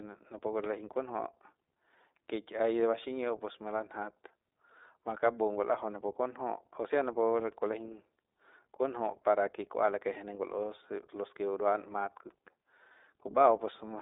nda napu ralejeiñ kunju kik'iai de baxiñi'iu pus malanjat makabu ngulajau napu kunju'u o sea rapu kulejeiñ kunju'u para ke k'ua lakeje ne ngul'us de los ke buruan mat kuba'au pus bumjei